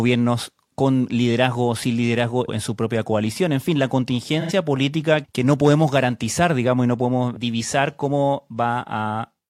gobiernos con liderazgo o sin liderazgo en su propia coalición. En fin, la contingencia política que no podemos garantizar, digamos, y no podemos divisar cómo va a